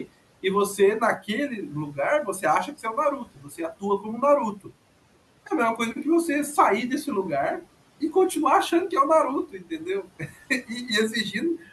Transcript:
e você, naquele lugar, você acha que você é o Naruto, e você atua como Naruto. É a mesma coisa que você sair desse lugar e continuar achando que é o Naruto, entendeu? E, e exigindo